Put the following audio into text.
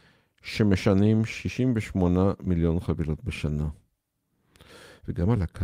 שמשנים 68 מיליון חבילות בשנה. וגם על